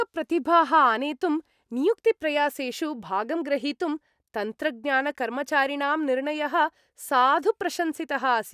अधिकप्रतिभाः आनेतुं नियुक्तिप्रयासेषु भागं ग्रहीतुं तन्त्रज्ञानकर्मचारिणां निर्णयः साधु प्रशंसितः आसीत्।